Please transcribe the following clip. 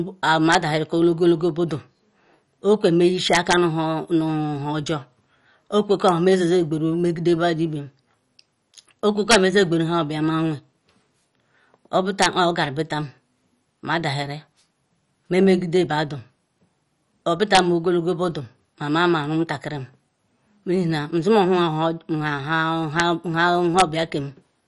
ma dahiri ogologo budu, okwa me yesika nu nhuojor ogwa ko me yejiogwuru megide badu ivem ogwoke majigweru nha obia ma wee, obita kpa agaru bita madahiri memegide madu obita ogologo budu ma-ma-ma omutakiri m Ihena izimohuha nu nha bia kem